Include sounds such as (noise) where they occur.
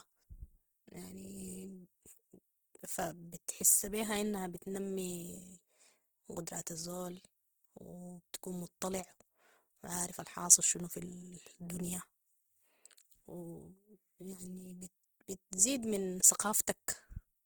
يعني (hesitation) فبتحس بيها أنها بتنمي قدرات الزول وتكون مطلع عارف الحاصل شنو في الدنيا ويعني بتزيد من ثقافتك